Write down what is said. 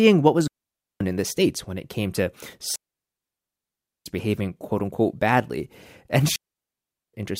seeing what was in the States when it came to to sex behaving quote unquote badly, and she